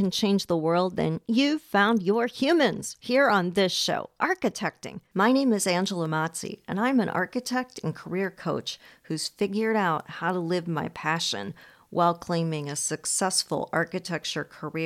can change the world, then you've found your humans here on this show, Architecting. My name is Angela Mazzi, and I'm an architect and career coach who's figured out how to live my passion while claiming a successful architecture career